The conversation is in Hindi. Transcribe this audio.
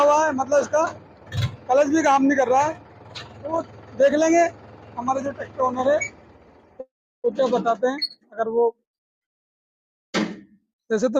हुआ है मतलब इसका कलच भी काम नहीं कर रहा है तो वो देख लेंगे हमारे जो ट्रैक्टर ओनर है वो क्या बताते हैं अगर वो जैसे तो